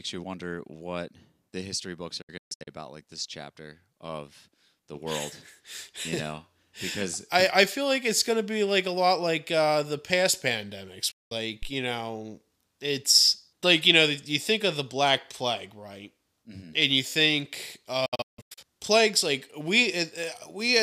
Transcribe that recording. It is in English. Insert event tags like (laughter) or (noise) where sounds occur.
makes you wonder what the history books are going to say about like this chapter of the world, you (laughs) know. because I, I feel like it's going to be like a lot like uh, the past pandemics like you know it's like you know you think of the black plague right mm-hmm. and you think of plagues like we uh, uh, we